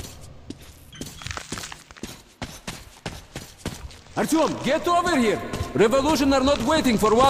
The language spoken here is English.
Artyom, get over here! Revolution are not waiting for one